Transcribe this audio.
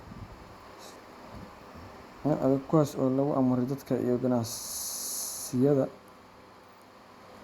kuwaas oo lagu amray dadka iyo ganacsiyada